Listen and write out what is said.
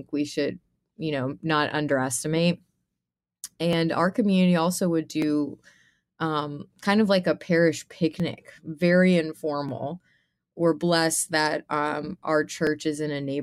we should, you know, not underestimate. And our community also would do um, kind of like a parish picnic, very informal. We're blessed that um, our church is in a